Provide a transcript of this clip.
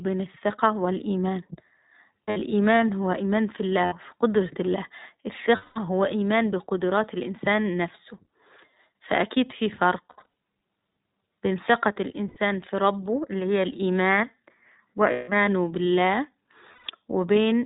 بين الثقة و الإيمان، الإيمان هو إيمان في الله وفي قدرة الله، الثقة هو إيمان بقدرات الإنسان نفسه، فأكيد فيه فرق، بين ثقة الإنسان في ربه اللي هي الإيمان وإيمانه بالله، وبين